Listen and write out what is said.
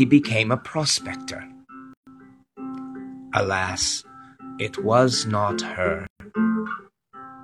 became a prospector. Alas, it was not her.